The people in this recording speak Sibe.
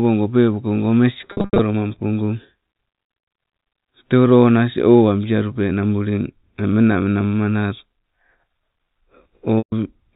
goo pekopogoo mesi koo otolomampoo goo. te lona asing owabi alu penna nabuloii, menamena bamanoto, oh